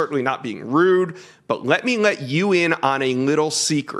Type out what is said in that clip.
certainly not being rude. But let me let you in on a little secret.